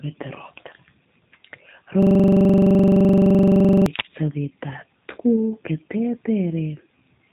mapete ropta. sobetab tukuk che terteren